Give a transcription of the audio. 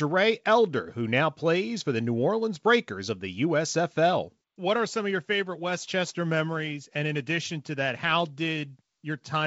Jarey Elder, who now plays for the New Orleans Breakers of the USFL. What are some of your favorite West Chester memories? And in addition to that, how did your time